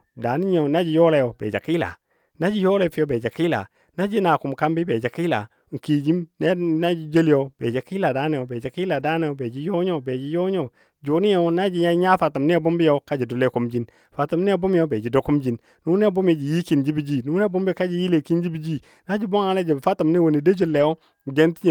daani nyiyo na ji yɔle be jə kɨla, na jə yɔle fəi be jə kɨla, na jə na kʊm kambi be jə kɨɨla, n kiyo jim na jə jelli be jə kɨɨla daaniyo, be jə kɨɨla daani, ja yɔ nyo be jə yɔ nyo. Jʊnɨyo ya nya fatəm ni a bʊmbiyo ka ji doule kʊm jin, fatəmi a bʊmi be jə dou kʊm jin. Nʊni a bʊmi jə yɨ kin jəbɔ ji, nʊnɨ a bʊm bi ka jə yɨle kin jəbɔ ji. Na jə bwangale jəbɔ fatəmni wʊnɨ dou jəl lei, jen